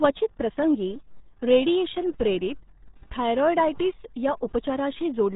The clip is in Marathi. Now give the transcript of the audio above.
क्वचित प्रसंगी, रेडिएशन प्रेरित थायरॉईडायटीस या उपचाराशी जोडला